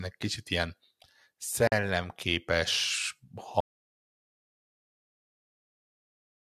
kicsit ilyen szellemképes hang,